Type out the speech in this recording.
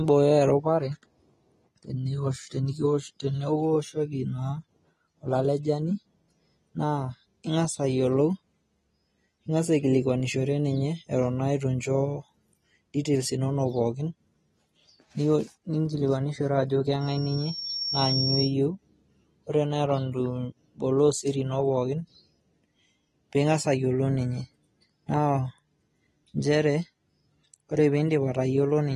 pibooyo eropare tenikioshoki naa olalejani naa ingas ayiolou ,ingas aikilikwanishore ninye Eton naa itu incho details inonok pookin ,ninkilikwanishore Ajo kengae ninye naa inyoo eyieu . Ore naai Eton itu iboloo siri ino pookin pingas ayiolou ninye . Naa nchere ore pindip atayiolo